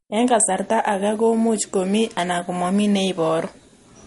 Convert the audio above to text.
Eng' kasarta ag'e ko much ko mii anan komamii ne ibaru